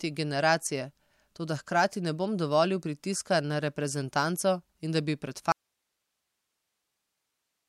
generacije, toda hkrati ne bom dovolil pritiska na reprezentanco in da bi pred